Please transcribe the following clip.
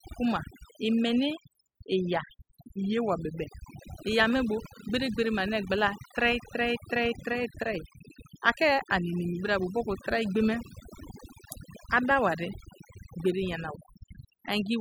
kuma emeni, aya yeba bebe iya me bu gbese gbese me ane trei trei trei tai trei. A ke ani nimi. bra bo motku tra igbe me a da warn gbere yana ba a ingi